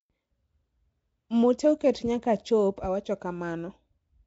mute oket nyaka achop awacho kamano